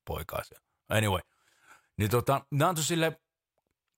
Anyway – niin tota, ne antoi sille,